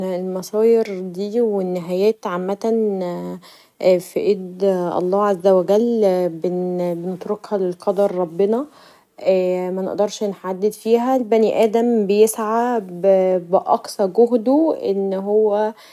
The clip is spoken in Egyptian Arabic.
المصاير دي و النهايات عمتا بتبقي في ايد الله عز و جل و بنتركها للقدر منقدرش نحدد فيها البني ادم بيسعي بأقصي جهده ان هو